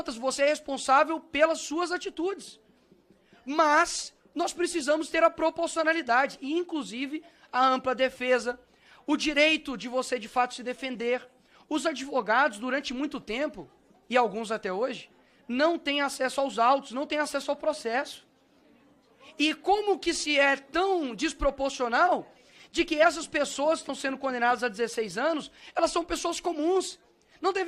você é responsável pelas suas atitudes. Mas nós precisamos ter a proporcionalidade e, inclusive, a ampla defesa, o direito de você de fato se defender. Os advogados, durante muito tempo, e alguns até hoje, não têm acesso aos autos, não têm acesso ao processo. E como que se é tão desproporcional de que essas pessoas que estão sendo condenadas a 16 anos, elas são pessoas comuns. Não